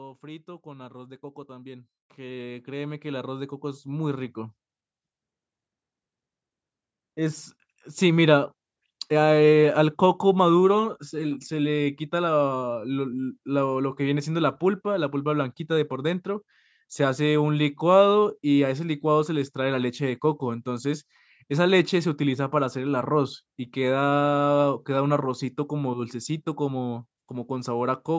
frito con arroz de coco también, que créeme que el arroz de coco es muy rico. Es, sí, mira, eh, al coco maduro se, se le quita la- lo, lo- lo que viene siendo la pulpa, la pulpa blanquita de por dentro, se hace un licuado y a ese licuado se le extrae la leche de coco. Entonces, esa leche se utiliza para hacer el arroz y queda, queda un arrocito como dulcecito, como, como con sabor a coco,